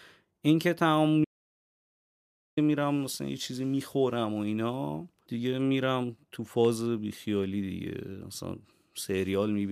این که تمام میرم مثلا یه چیزی میخورم و اینا دیگه میرم تو فاز بیخیالی دیگه مثلا سریال